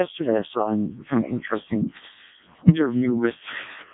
yesterday I saw a kind of interesting interview with